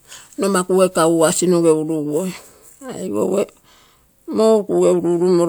noma kuge kogugasinoge uruguoi. Aigouge mou kuge uru-uru